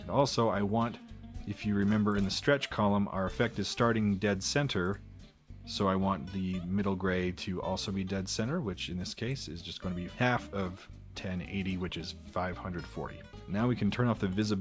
And also I want, if you remember in the stretch column, our effect is starting dead center so I want the middle gray to also be dead center, which in this case is just going to be half of 1080, which is 540. Now we can turn off the